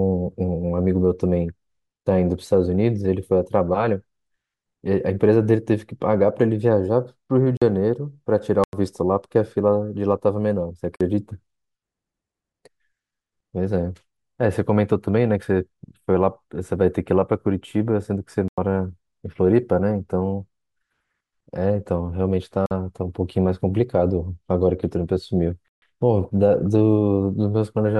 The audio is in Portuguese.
Um, um um amigo meu também tá indo para os Estados Unidos, ele foi a trabalho. e A empresa dele teve que pagar para ele viajar para o Rio de Janeiro para tirar visto lá, porque a fila de lá estava menor. Você acredita? Pois é. É, você comentou também, né, que você foi lá, você vai ter que ir lá para Curitiba, sendo que você mora em Floripa, né? Então, é, então, realmente tá, tá um pouquinho mais complicado agora que o Trump assumiu. Bom, da, do, dos meus planejamentos